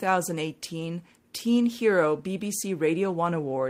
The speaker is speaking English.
2018 Teen Hero BBC Radio 1 Award